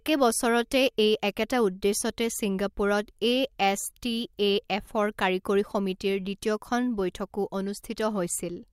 একে বছৰতে এই একেটা উদ্দেশ্যতে ছিংগাপুৰত এ.এছ.টি.এ.এফ.ৰ কাৰিকৰী সমিতিৰ দ্বিতীয়খন বৈঠকো অনুষ্ঠিত হৈছিল।